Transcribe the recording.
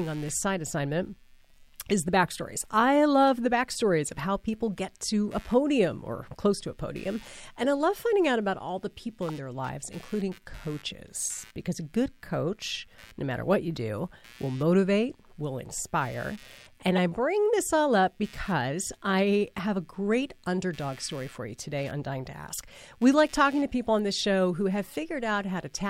on this side assignment is the backstories. I love the backstories of how people get to a podium or close to a podium. And I love finding out about all the people in their lives, including coaches, because a good coach, no matter what you do, will motivate, will inspire, and I bring this all up because I have a great underdog story for you today on Dying to Ask. We like talking to people on this show who have figured out how to tap